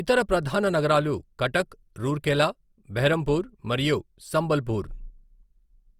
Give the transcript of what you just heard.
ఇతర ప్రధాన నగరాలు కటక్, రూర్కెలా, బెర్హంపూర్, మరియు సంబల్పూర్.